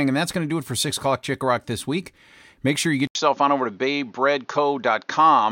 and that's going to do it for 6 o'clock Chick Rock this week. Make sure you get yourself on over to baybreadco.com